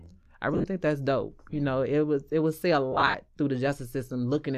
I really think that's dope. You know, it was it would say a lot through the justice system looking